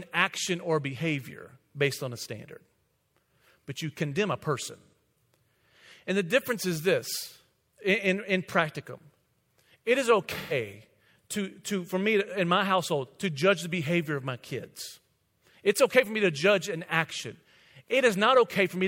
action or behavior based on a standard, but you condemn a person. And the difference is this in, in, in practicum it is okay to, to, for me in my household to judge the behavior of my kids. It's okay for me to judge an action. It is not okay for me